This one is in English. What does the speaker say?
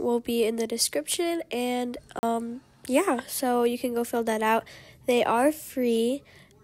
will be in the description. And um, yeah, so you can go fill that out. They are free,